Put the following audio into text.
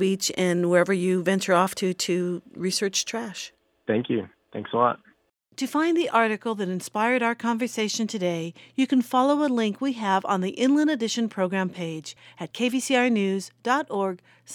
Beach and wherever you venture off to to research trash. Thank you. Thanks a lot. To find the article that inspired our conversation today, you can follow a link we have on the Inland Edition program page at kvcrnews.org